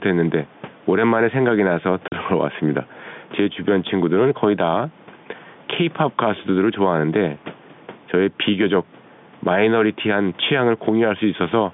못했는데 오랜만에 생각이 나서 들어러 왔습니다. 제 주변 친구들은 거의 다 케이팝 가수들을 좋아하는데 저의 비교적 마이너리티한 취향을 공유할 수 있어서